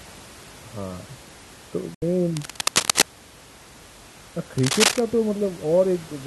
हाँ तो मैं क्रिकेट का तो मतलब और एक